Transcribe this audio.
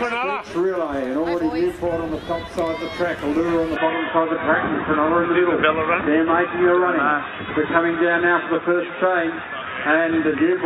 Cronulla! relay eh? and already Newport on the top side of the track, Elouera on the bottom side of the track, and Cronulla in the middle. Run? They're making the running. Uh, They're coming down now for the first change, and Newport